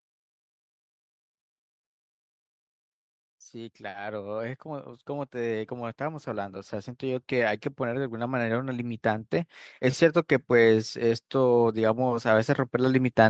Sí, claro, es como, como te, como estábamos hablando, o sea, siento yo que hay que poner de alguna manera una limitante. Es cierto que pues esto, digamos, a veces romper la limitante